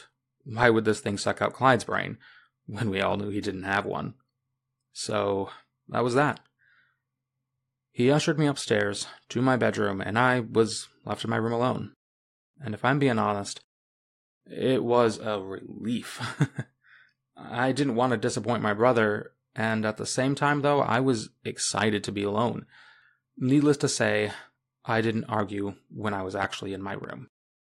Why would this thing suck out Clyde's brain when we all knew he didn't have one? So that was that. He ushered me upstairs to my bedroom, and I was left in my room alone. And if I'm being honest, it was a relief. I didn't want to disappoint my brother, and at the same time, though, I was excited to be alone. Needless to say, I didn't argue when I was actually in my room.